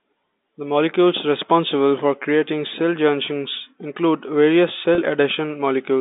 The molecules responsible for creating cell junctions include various cell adhesion molecules.